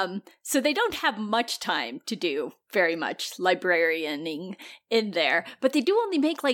so they don't have much time to do very much librarianing in there, but they do only make like